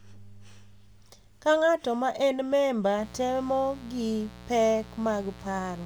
Ka ng’ato ma en memba temo gi pek mag paro.